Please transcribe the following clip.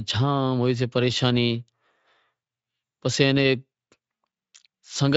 جام ہوئیسے پریشانی پسے سنگت